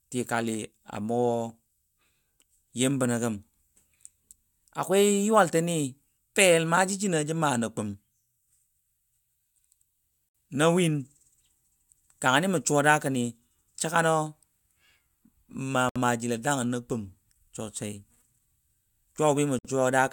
tikali a mugɔ yim bənɔ gəm, akwai yuwal təni fe maaji jinɔ ja maa nə kʊm, na win kanga ni mə suwa da kəni səgano ma maaji le dangən nə kʊm sosai kangani mə suwa dakəni